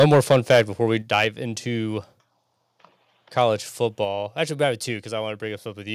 one more fun fact before we dive into college football. Actually, we have two because I want to bring this up with